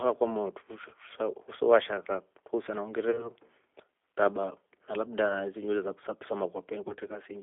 ha kwamotru so vashaka tweusa nao ngerero taba, labda na hizi nywele sa makwapeni kwete saa singi